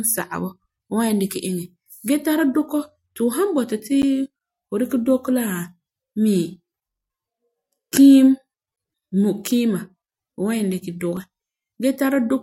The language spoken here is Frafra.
sagebɔ, fu wan nyaŋɛ iŋa gee tara dukɔ ti fu san bɔta tii fu dikɛ dukɔ la mi kiim muikiima fu was nyaŋɛ dikɛ dugɛ. Gee tara dukɔ